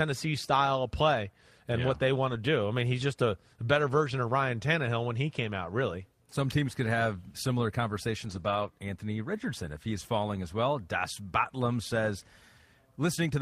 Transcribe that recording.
Tennessee style of play and yeah. what they want to do. I mean, he's just a better version of Ryan Tannehill when he came out, really. Some teams could have similar conversations about Anthony Richardson if he's falling as well. Das Batlam says, listening to